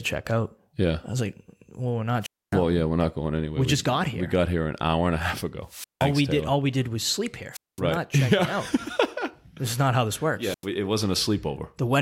check out. Yeah. I was like, well, we're not out. Well, yeah, we're not going anywhere. We, just got here. We got here an hour and a half ago. all we Taylor. did, all we did was sleep here. Right. We're not checking yeah. out. This is not how this works. Yeah, we, it wasn't a sleepover. The wedding